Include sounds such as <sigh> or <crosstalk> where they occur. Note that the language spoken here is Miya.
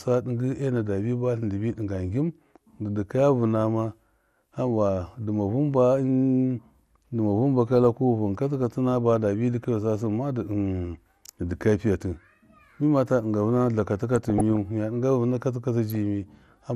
sa enadabi batlɨn dibi ɗɨnga ngin, dɨ dikoya vɨnama yauwa to dɨma vɨn <hesitation> dɨma vɨn ba kɔlaku vɨn katsɨ-katsɨn badabi dɨkayusa sɨmma <hesitation> dɨ dikɔya piyatṫ, mimata ɗɨnga vɨna lakatṫ-katṫ miyu, ɗinga vɨna katsɨ-katsɨ jimi,